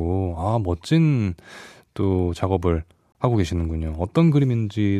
라고. 아, 멋진 또 작업을 하고 계시는군요. 어떤 그림인지도